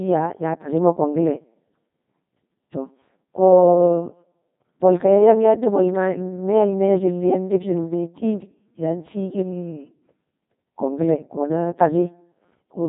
yaa ya tashi numo kongile to ko bol kaye ya yang dekel bol mel neshi liye dib shinum de diin ko chii kel kongile kontashi. Ko